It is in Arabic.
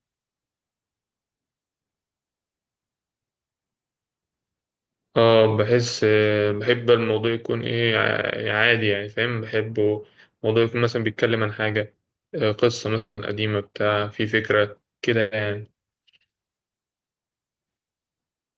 اه بحس آه، بحب الموضوع يكون ايه ع- عادي يعني فاهم بحبه الموضوع يكون مثلا بيتكلم عن حاجة آه، قصة مثلا قديمة بتاع في فكرة كده يعني